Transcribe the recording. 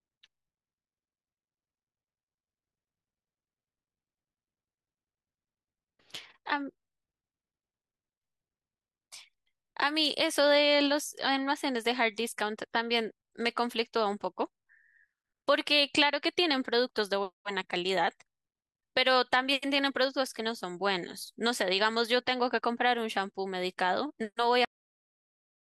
A mí eso de los almacenes de hard discount también me conflictúa un poco, porque claro que tienen productos de bu- buena calidad, pero también tienen productos que no son buenos. No sé, digamos, yo tengo que comprar un shampoo medicado, no voy a